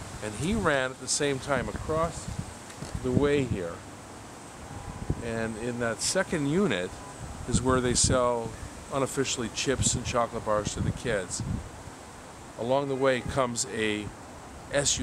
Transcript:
and he ran at the same time across the way here. And in that second unit is where they sell unofficially chips and chocolate bars to the kids. Along the way comes a